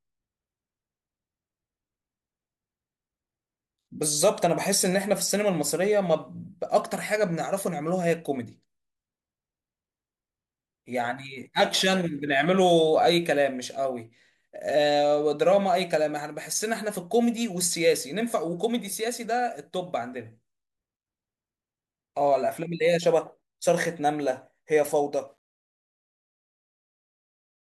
بالظبط انا بحس ان احنا في السينما المصريه ما ب- اكتر حاجه بنعرفه نعملوها هي الكوميدي يعني اكشن بنعمله اي كلام مش قوي آه دراما اي كلام احنا بحس ان احنا في الكوميدي والسياسي ننفع وكوميدي سياسي ده التوب عندنا اه الافلام اللي هي شبه صرخه نمله هي فوضى